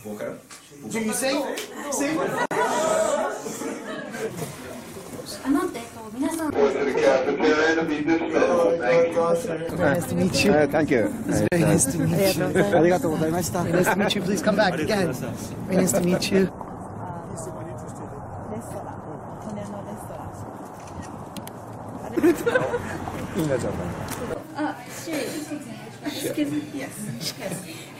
okay. Do you sing? Sing? Nice to meet you. Uh, thank you. It's very nice to meet you. nice to meet you. Please come back again. Very nice to meet you. Ah, Excuse me. Yes. Yes.